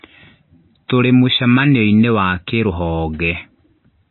Tũrĩ mũcemanio-inĩ wa kĩrũhonge